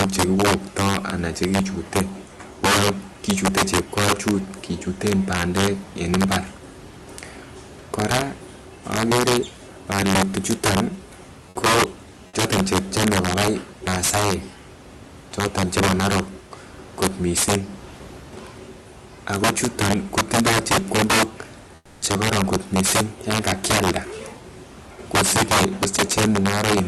tukuk chekiwokto anan tukuk chekichute kou yon kichute chepkochuut kichuten pandek en imbar. Koraa okere ole tuchuton nii ko choton cheochome konai masaek choton chebo narok kot missing ako chuton kotindoi chepkondok chekoron kot missing yon kakialda kosige kosiche chemungoroinik.